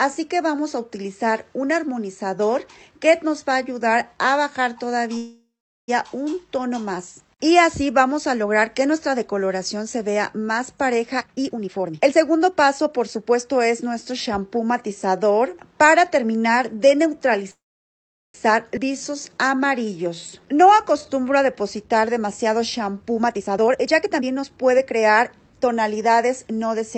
Así que vamos a utilizar un armonizador que nos va a ayudar a bajar todavía un tono más y así vamos a lograr que nuestra decoloración se vea más pareja y uniforme. El segundo paso, por supuesto, es nuestro shampoo matizador para terminar de neutralizar visos amarillos. No acostumbro a depositar demasiado shampoo matizador ya que también nos puede crear tonalidades no